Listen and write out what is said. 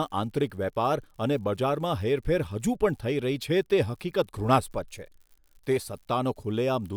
આંતરિક વેપાર અને બજારમાં હેરફેર હજુ પણ થઈ રહી છે તે હકીકત ઘૃણાસ્પદ છે. તે સત્તાનો ખુલ્લેઆમ